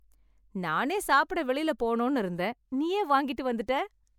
நானே சாப்பிட வெளியில போனோம்னு இருந்தேன் நீயே வாங்கிட்டு வந்திட்ட